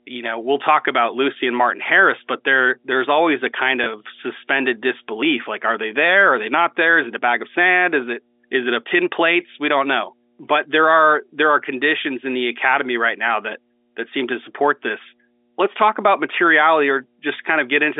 you know we'll talk about Lucy and Martin Harris, but there there's always a kind of suspended disbelief. Like, are they there? Are they not there? Is it a bag of sand? Is it is it a tin plates? We don't know. But there are there are conditions in the academy right now that that seem to support this. Let's talk about materiality, or just kind of get into